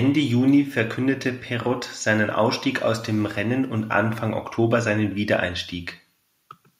Ende Juni verkündete Perot seinen Ausstieg aus dem Rennen und Anfang Oktober seinen Wiedereinstieg.